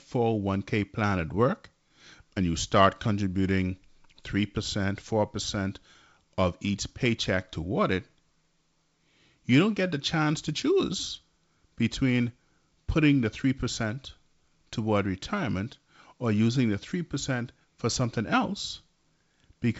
401k plan at work and you start contributing 3%, 4% of each paycheck toward it, you don't get the chance to choose between putting the 3% toward retirement or using the 3% for something else because